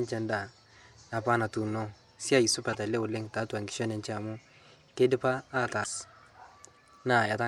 ninshe ndaa apaa natuuno siai supat alee oleng taatua nkishon enshee amu keidipa apaa ataas naa etaa